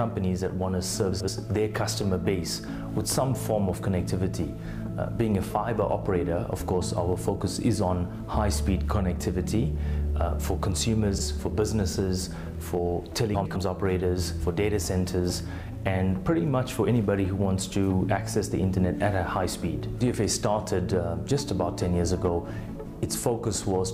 companies that want to service their customer base with some form of connectivity. Uh, being a fiber operator, of course, our focus is on high-speed connectivity uh, for consumers, for businesses, for telecoms operators, for data centers, and pretty much for anybody who wants to access the internet at a high speed. DFA started uh, just about 10 years ago. Its focus was